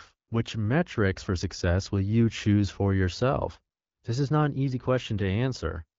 Which metrics for success will you choose for yourself? This is not an easy question to answer.